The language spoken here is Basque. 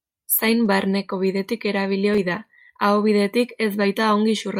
Zain-barneko bidetik erabili ohi da, aho-bidetik ez baita ongi